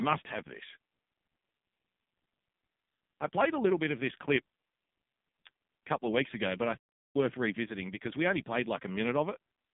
must have this. I played a little bit of this clip a couple of weeks ago, but I worth revisiting because we only played like a minute of it.